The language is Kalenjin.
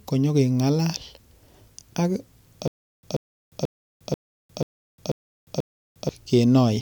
konyo keng'alal ak kenoye.